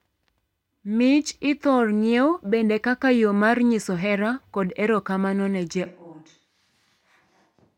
Mich ithor ng'iew bende kaka yoo mar nyiso hera kod erokamano ne joot.